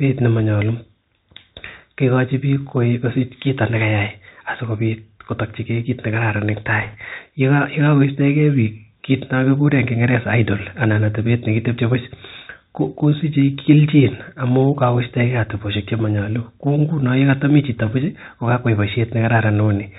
nemanyalu kikochi bik atebet asikobit kotakike kit nekararan en tai, yekakotachike bik ih , kit noon kikuren en kingereza idle kosiche kelchin amuun kakoitsaeke atebosiek chemanyalu ko ngunon yekoamii chito buch ih